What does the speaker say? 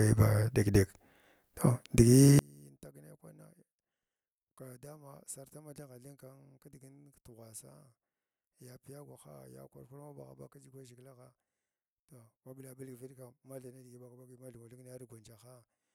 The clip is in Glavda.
ba ɗek ɗek toh diʒii tag nay kwana ka dama sarta ma thingha thinga kin ki digina dughwasa yi piyaghwaha ya kwar kwar ma ɓagha bag kdʒuga ʒhigilagha toh ma ɓlaɓlga nivaɗ kam mathni nidigi ɓaga ɓaji ma thunwa thing narg wandʒaha